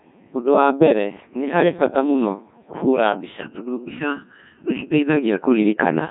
Ũndũ wa mbere, nĩ harĩ bata mũno kũhũra mbica, tondũ mbica nĩ citeihagia kũririkana